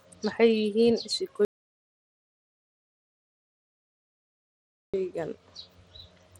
Maxay yihiin shekooyinka shaygan,